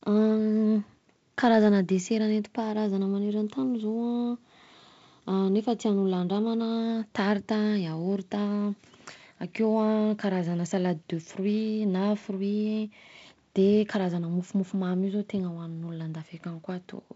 Karazana desera nentim-pahazana maneran-tany zao an, nefa tian'olona andramana tarte, yaorta, akeo an karazana salade de fruit na fruit de karazana mofomofo mamy io zao tegna hoanin'olona andafy akany koa atao desera.